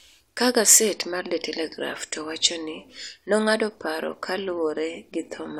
ka gaset mar De Telegraaf to wacho ni nong'ado paro kaluwore gi tho